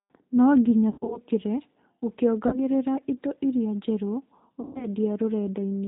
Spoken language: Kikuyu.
No nginya ũkire ũkĩongagĩrĩra indo iria njeru ũrendia rũrenda-inĩ